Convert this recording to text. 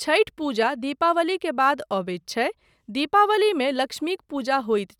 छठ पूजा दीपावली के बाद अबैत छै, दीपावलीमे लक्ष्मीक पूजा होइत